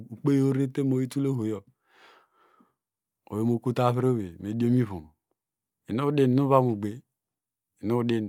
orerete ma- a oyitule ohohio owey mokotu avre owey modiomvom inim nu udim iyonu uvamugbe inudin